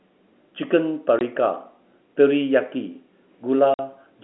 Chicken Paprika Teriyaki Gulab